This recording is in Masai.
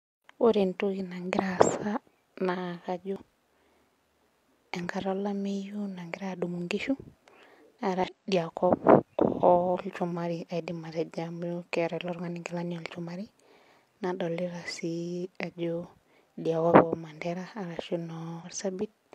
Ore entoki nagira aasa naa kejo enkata olameyu nagirae adumu nkishu India kop olchumari aidim atejo amu keeta ele tungani nkilani olchumari, nadolita naa ajo idia kop oomandera ashu nomarsabit